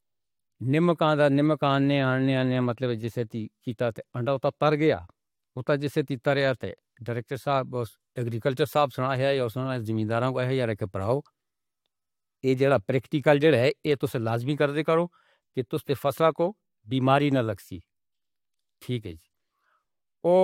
نمبک آندا نمبک آن والا مطلب جیسے کہ کیتا انڈا اتار گیا اتا جیسے کہ طرح سن۔ ڈائریکٹر صاحب، ایگریکلچر صاحب، زمینداراں دے یاراں دے بھائیاں تے پراکٹیکل زیرہ اے، ایہ تاں لازمی کر دے کرو۔ تساں تاں فصل کوں بیماری نہ لگدی۔ ٹھیک اے جی، اوہ